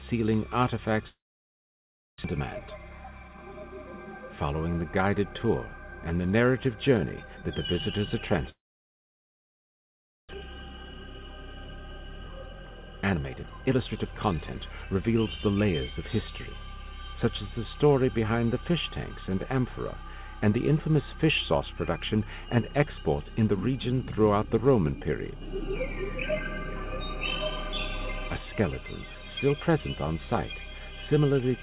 concealing artifacts demand. Following the guided tour and the narrative journey that the visitors are transported Animated, illustrative content reveals the layers of history such as the story behind the fish tanks and amphora, and the infamous fish sauce production and export in the region throughout the Roman period. A skeleton, still present on site, similarly